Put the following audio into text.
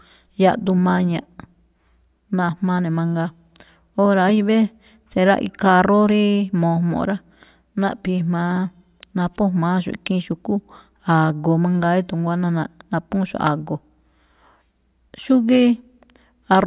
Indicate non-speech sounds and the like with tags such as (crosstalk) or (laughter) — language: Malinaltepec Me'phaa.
yaꞌduun maña̱ꞌ najmaa ne̱ mangaa. (noise) ora̱, hay vece rá, ikhaa arroz ríí mo̱jmo̱ꞌ rá, naꞌphi̱i̱ jma̱á (noise) naphó jma̱áxo̱ꞌ ikhiin xu̱kú a̱go̱ (noise) mangaa édo̱ nguáná na̱-naphúúnxo̱ꞌ a̱go̱. Xúgíí